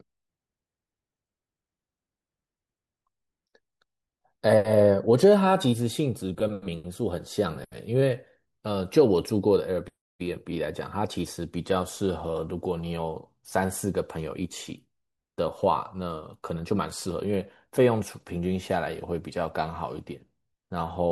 诶，我觉得它其实性质跟民宿很像诶，因为呃，就我住过的 Airbnb 来讲，它其实比较适合，如果你有三四个朋友一起的话，那可能就蛮适合，因为费用除平均下来也会比较刚好一点，然